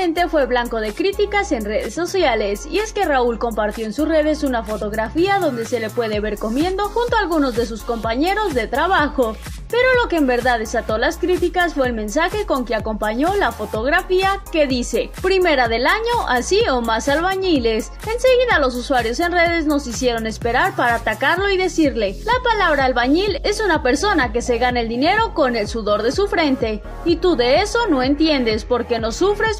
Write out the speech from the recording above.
fue blanco de críticas en redes sociales. Y es que Raúl compartió en sus redes una fotografía donde se le puede ver comiendo junto a algunos de sus compañeros de trabajo. Pero lo que en verdad desató las críticas fue el mensaje con que acompañó la fotografía que dice, primera del año, así o más albañiles. Enseguida los usuarios en redes nos hicieron esperar para atacarlo y decirle, la palabra albañil es una persona que se gana el dinero con el sudor de su frente. Y tú de eso no entiendes porque no sufres